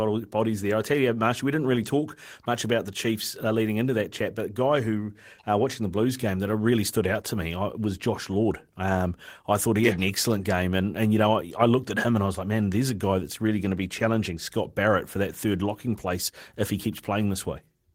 bodies there. I tell you, Marsh, we didn't really talk much about the Chiefs uh, leading into that chat, but a guy who, uh, watching the Blues game, that really stood out to me was Josh Lord. Um, I thought he had an excellent game, and, and you know, I, I, looked at him and I was like, man, there's a guy that's really going to be challenging Scott Barrett for that third locking place if he keeps playing this way.